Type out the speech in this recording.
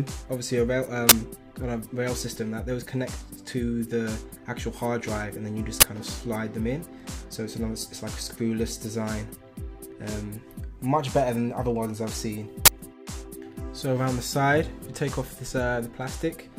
obviously a rail, kind um, of rail system that those connect to the actual hard drive and then you just kind of slide them in. So it's, another, it's like a screwless design. Um, much better than other ones I've seen. So around the side, you take off this uh, the plastic.